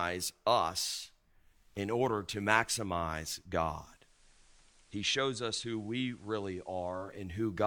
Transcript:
us in order to maximize God. He shows us who we really are and who